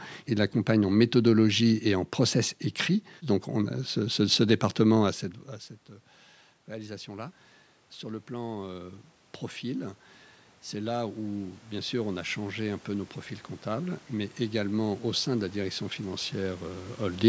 il l'accompagne en méthodologie et en process écrit. Donc on ce, département a cette, cette euh, réalisation-là. Sur le plan euh, profil, c'est là où, bien sûr, on a changé un peu nos profils comptables, mais également au sein de la direction financière euh, holding,